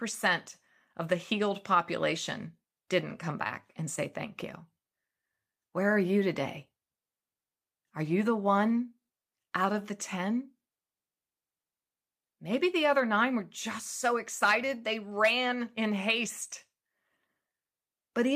of the healed population didn't come back and say thank you. Where are you today? Are you the one out of the 10? Maybe the other nine were just so excited they ran in haste but